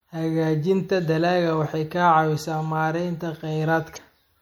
Hagaajinta dalagga waxay ka caawisaa maaraynta kheyraadka.